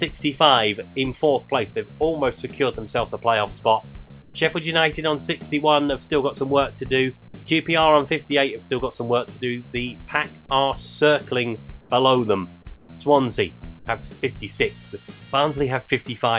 65 in fourth place. They've almost secured themselves a playoff spot. Sheffield United on 61 have still got some work to do. QPR on 58 have still got some work to do. The pack are circling below them. Swansea have 56, Barnsley have 55,